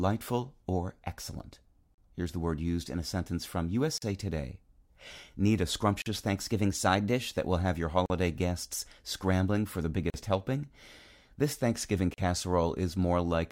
delightful or excellent. Here's the word used in a sentence from USA Today. Need a scrumptious Thanksgiving side dish that will have your holiday guests scrambling for the biggest helping? This Thanksgiving casserole is more like